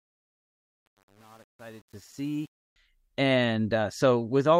changing that players are not excited to see. And uh, so with all